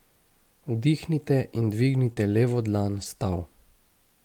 Vdihnite in dvignite levo dlan s tal.